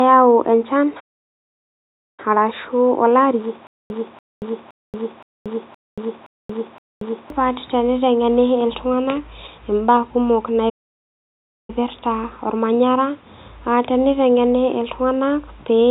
keyau enchan ashu olari enetipat enkiteng'eni iltung'ana mbaa kumok naipirta ormanyara aa nitengeni iltung'ana lee